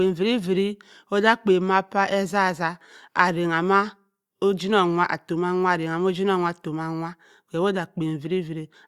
viri-viri oda akpen wa kwa eza-a-aza amma ranng wa oguonnong wa aroan oguinnong wa atto ma ke wo da akpen viri-viri-a